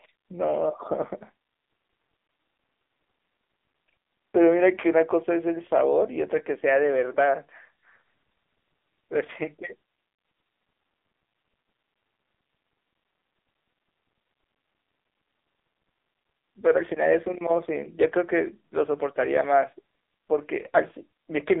No, pero mira que una cosa es el sabor y otra que sea de verdad. así Pero al final es un muffin. Yo creo que lo soportaría más. Porque al fin, es que